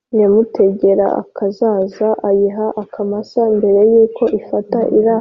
nyamutegerakazaza ayiha akamasa. mbere y'uko igafata,